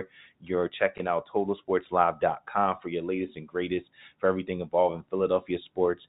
you're checking out TotalSportsLive.com for your latest and greatest for everything involving Philadelphia sports